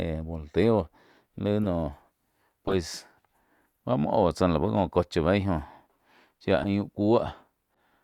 éh volteo laig noh pues bá muo óh tsá lau có coche béi. Joh shía aiun cúo